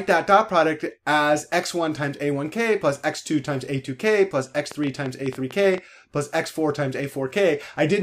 that dot product as x1 times a1k plus x2 times a2k plus x3 times a3k plus x4 times a4k. I did